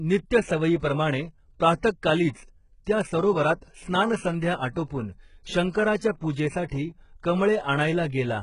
नित्य सवयीप्रमाणे प्रातःकालीच त्या सरोवरात स्नानसंध्या आटोपून शंकराच्या पूजेसाठी कमळे आणायला गेला.